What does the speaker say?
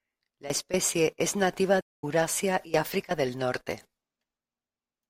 La especie es nativa Eurasia y África del Norte.